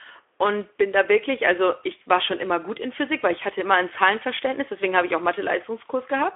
und bin da wirklich, also ich war schon immer gut in Physik, weil ich hatte immer ein Zahlenverständnis, deswegen habe ich auch Mathe-Leistungskurs gehabt.